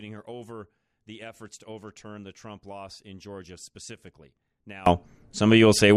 her over the efforts to overturn the Trump loss in Georgia specifically. Now, some of you will say,